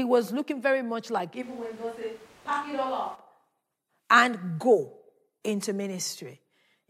was looking very much like even when God said, "Pack it all up and go into ministry."